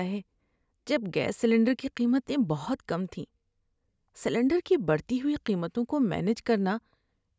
ہے جب gas cylinder کی قیمتیں بہت کم تھیں۔ سلنڈر کی بڑھتی ہوئی قیمتوں کو مینج کرنا